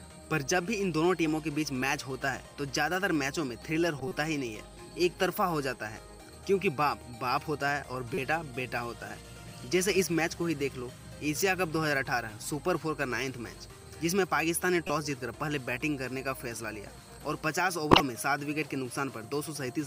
पर जब भी इन दोनों टीमों के बीच मैच होता है तो ज़्यादातर मैचों में थ्रिलर होता ही नहीं है एक तरफा हो जाता है क्योंकि बाप बाप होता है और बेटा बेटा होता है जैसे इस मैच को ही देख लो एशिया कप 2018 सुपर फोर का नाइन्थ मैच जिसमें पाकिस्तान ने टॉस जीतकर पहले बैटिंग करने का फैसला लिया और 50 ओवरों में सात विकेट के नुकसान पर दो रन